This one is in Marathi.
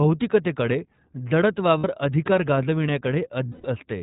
भौतिकतेकडे, जडत्वावर अधिकार गाजविण्याकडे असते.